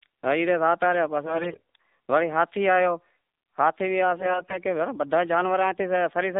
زاتا رہیا تو وڑی ہاتھی آیو ہاتھی بھی ایئں آہستے آہستے کہ بھئی بدہا جانور ایئں سری سری